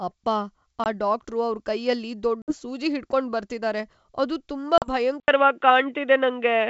ಅಪ್ಪಾ,‌ ಡಾಕ್ಟ್ರು ಅವ್ರ್ ಕೈಯಲ್ಲಿ ದೊಡ್ಡು ಸೂಜಿ ಹಿಡ್ಕೊಂಡ್ ಬರ್ತಿದಾರೆ. ಅದು ತುಂಬಾ ಭಯಂಕರ್ವಾಗ್ ಕಾಣ್ತಿದೆ ನಂಗೆ.